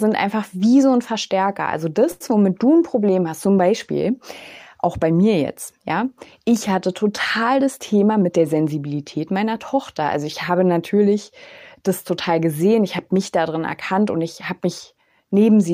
sind einfach wie so ein Verstärker. Also das, womit du ein Problem hast, zum Beispiel, auch bei mir jetzt, ja, ich hatte total das Thema mit der Sensibilität meiner Tochter. Also ich habe natürlich das total gesehen, ich habe mich darin erkannt und ich habe mich neben sie